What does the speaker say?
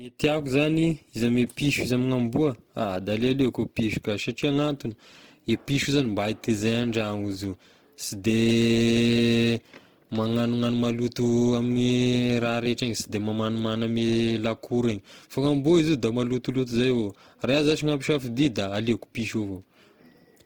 Ny tiako zagny izy ame piso izy ame amboa, ah! Da aleoleoko piso ka satria ny antogny e piso zagny mba hay tezay an-dragno izy io, sy de magnanognano maloto amin'ny raha rehetra igny, sy de mamagnimagny ame lakorp igny, fa gn'amboa izao da malotoloto izay avao, raha iahy zashy nampisafidia da aleoko piso avao.